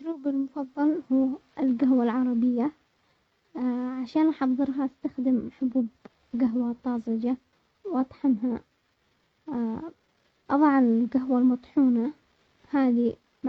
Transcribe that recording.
مشروبي المفضل هو القهوة العربية، عشان احضرها استخدم حبوب قهوة طازجة واطحنها، اضع القهوة المطحونة هذي